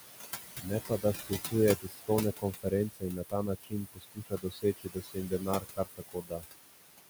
Ne pa da sklicuje tiskovne konference in na ta način poskuša doseči, da se jim denar kar tako da.